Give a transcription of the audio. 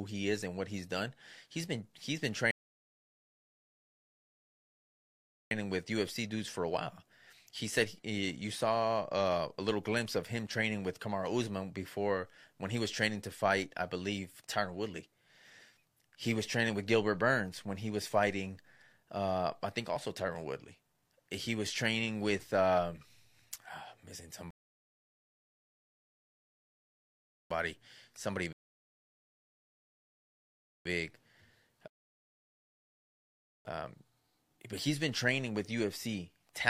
he is and what he's done. He's been he's been training with UFC dudes for a while he said he, you saw uh, a little glimpse of him training with Kamaru Usman before when he was training to fight, I believe, Tyron Woodley. He was training with Gilbert Burns when he was fighting, uh, I think, also Tyron Woodley. He was training with um, ah, missing somebody, somebody big, um, but he's been training with UFC